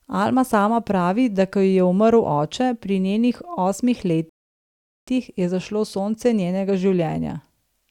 Alma sama pravi, da ko ji je umrl oče, pri njenih osmih letih, je zašlo sonce njenega življenja.